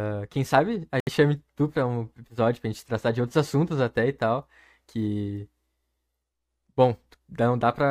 quem sabe a chame tu para um episódio pra gente tratar de outros assuntos até e tal. Que. Bom, não dá pra